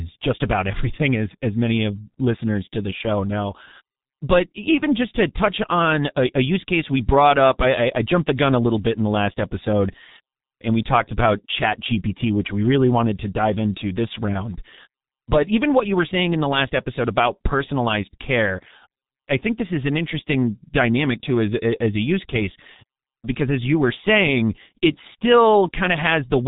is just about everything, as, as many of listeners to the show know. But even just to touch on a, a use case we brought up, I, I, I jumped the gun a little bit in the last episode, and we talked about Chat GPT, which we really wanted to dive into this round. But even what you were saying in the last episode about personalized care, I think this is an interesting dynamic too as as a use case because as you were saying, it still kind of has the